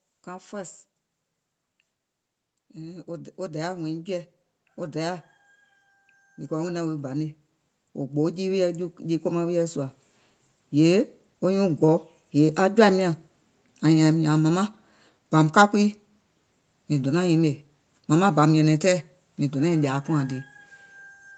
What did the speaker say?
first, hìim, wo Dayȧ wuŋ jɛɛ̀, wo Dayà, because wuŋ naŋ wi banè, wò gboo jii wiɛ̀, jii komaŋ wiɛ̀ sùà, yèè wo nyuùŋ gɔu, yèè aŋ jɔ̀àim nyȧŋ, àŋ nyààm nyàȧŋ mȧmaŋ ɓɔ̀ùm ka kui, mìŋ donȧŋ nyimèè, màmaŋ ɓɔ̀ùm nyɛ̀nɛ̀ŋ tɛɛ̀, mìŋ donàiŋ jàà kùàŋ dìì,